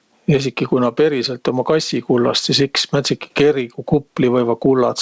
Esiki, ku nä periselt ummaq kassikullast, sis iks. Määntsegi kerigukupliq võivaq kulladsõq